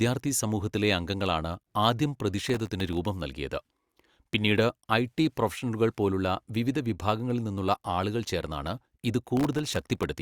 വിദ്യാർത്ഥി സമൂഹത്തിലെ അംഗങ്ങളാണ് ആദ്യം പ്രതിഷേധത്തിന് രൂപം നൽകിയത്, പിന്നീട് ഐടി പ്രൊഫഷണലുകൾ പോലുള്ള വിവിധ വിഭാഗങ്ങളിൽ നിന്നുള്ള ആളുകൾ ചേർന്നാണ് ഇത് കൂടുതൽ ശക്തിപ്പെടുത്തിയത്.